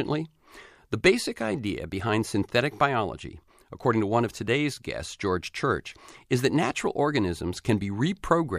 The basic idea behind synthetic biology according to one of today's guests, George Church, is that natural organisms can be reprogrammed